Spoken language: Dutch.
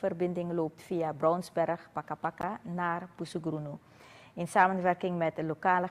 verbinding loopt via Brownsberg, Pakapaka naar Pusugruno. In samenwerking met de lokale